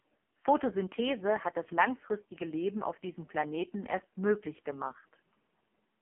Photosynthese hat das langfristige Leben auf diesem Planeten erst möglich gemacht.